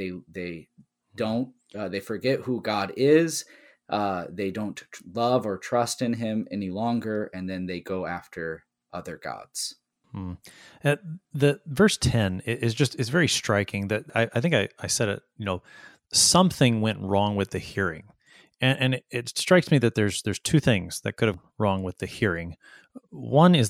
they they don't uh, they forget who God is. Uh, they don't love or trust in Him any longer, and then they go after other gods. Hmm. Uh, the verse ten is just is very striking. That I think I I said it, you know, something went wrong with the hearing, and and it strikes me that there's there's two things that could have wrong with the hearing. One is